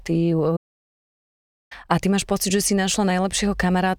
e, A ty máš pocit, že si našla najlepšieho kamaráta